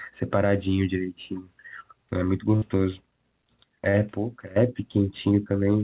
separadinho direitinho. Então é muito gostoso. É, pô, crepe quentinho também,